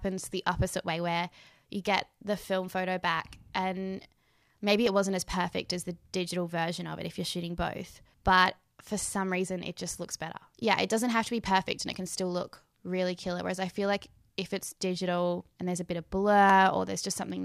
happens the opposite way where you get the film photo back and maybe it wasn't as perfect as the digital version of it if you're shooting both, but for some reason it just looks better. Yeah, it doesn't have to be perfect and it can still look really killer. Whereas I feel like if it's digital and there's a bit of blur or there's just something